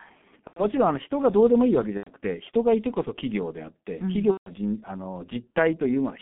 はちろんあの人がどうでもいいわけじくて人がいてこそ企業であって企業じ、うん、あの実態というものは